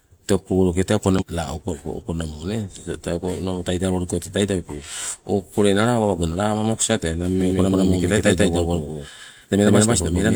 tee o poloke tee okonamo la okonamo nee, tee ninang lake taiduwaluko tee taidawepe. O kokole nala awa owepe tee ama amakosa tee nammee okonamo meeke taitaidauwaluko tee menabasto opong tee melang